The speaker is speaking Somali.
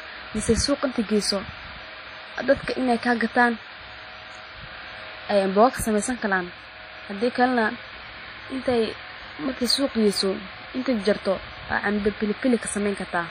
mise syq inti geyso dadka ini kaa gaatan ay amboga kasameeyn San karaan hadii kale na marki suq geyso inti jarjarto aa camba pilipili kasameeyn karta